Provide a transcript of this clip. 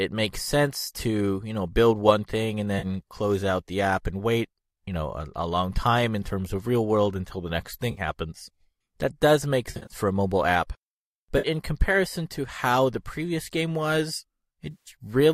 It makes sense to, you know, build one thing and then close out the app and wait, you know, a, a long time in terms of real world until the next thing happens. That does make sense for a mobile app but in comparison to how the previous game was, it really